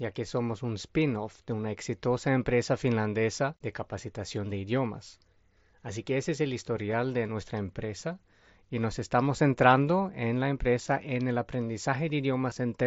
ya que somos un spin-off de una exitosa empresa finlandesa de capacitación de idiomas. Así que ese es el historial de nuestra empresa y nos estamos centrando en la empresa en el aprendizaje de idiomas en